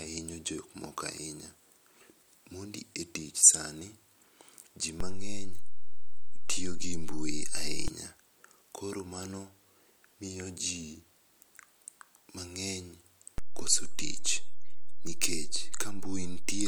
hinyo jok moko ahinya. Mondi e tich sani joma ng'eny tiyo gi mbui ahinya. Koro mano miyo ji mang'eny koso tich. Nikech ka mbui nitiere